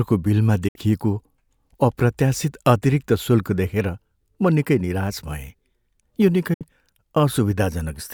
बिलमा देखिएको अप्रत्यासित अतिरिक्त शुल्कदेखेर म निकै निराश भएँ, यो निकै असुविधाजनक